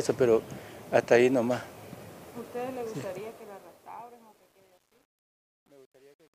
eso, pero hasta ahí nomás. ¿Ustedes les gustaría que la restauren o que quede así? Me gustaría que